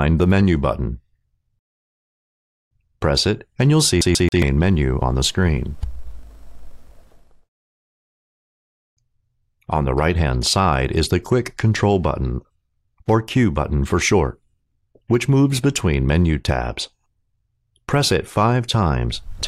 find the menu button. Press it and you'll see main menu on the screen. On the right-hand side is the Quick Control button, or Q button for short which moves between menu tabs. Press it five times to